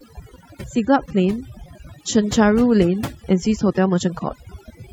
Siglap Plain Chencharu Lane and Swissotel Merchant Court